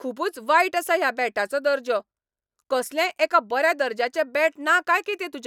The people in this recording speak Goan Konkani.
खुबूच वायट आसा ह्या बॅटाचो दर्जो . कसलेंय एक बऱ्या दर्ज्याचें बॅट ना काय कितें